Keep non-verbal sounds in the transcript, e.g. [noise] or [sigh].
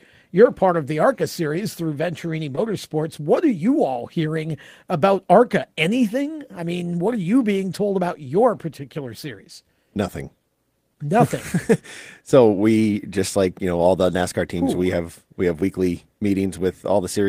you're part of the ARCA series through Venturini Motorsports. What are you all hearing about ARCA? Anything? I mean, what are you being told about your particular series? Nothing. Nothing. [laughs] so we just like you know all the NASCAR teams, Ooh. we have we have weekly meetings with all the series